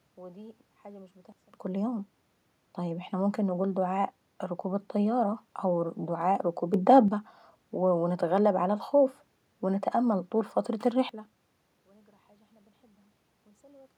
ودي حاجة مش بتحصل كل يوم. طيب احنا نقول دعاء ركوب الطيارة او دعاء ركوب الدابيه، ونتغلب على الخوف ونتأملو طول فترة الرحله ونقرا حاجة احنا بنحبها ونسلوا